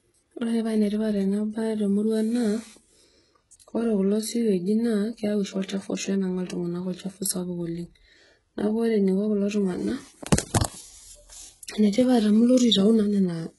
Ore paa enetipat ena baye temurrua naa, ore kulo siwegi naa keewu oshi olchafu onangaki iltunganak sapuk oleng'. Neeku ore eniko kulo tunganak, enetipat amu ilotu oshi aituyu nena